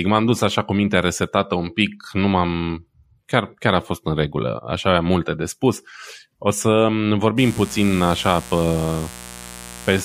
m-am dus așa cu mintea resetată un pic, nu m-am... Chiar, chiar a fost în regulă, așa avea multe de spus o să mm, vorbim puțin așa pe, pe,